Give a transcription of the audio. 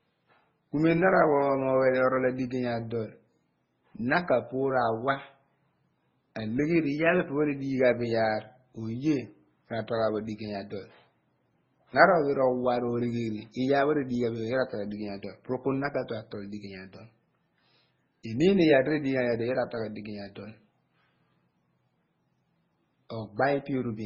ku mem di na ren wa omough aani adigey adol na ka poor awa dieghari iyaar pho epe radighi ghan bo ku oye ratol ghan bo digey adol na ra oghi owa rolaghoo iyaar pho redigh ghan bo iyaar di oye ka tol digey adol pusunan na ka tue atol di digey adol iimiin iyaar di redighi ghan bo di oye ka tol digay adol ogbo ipe eru bo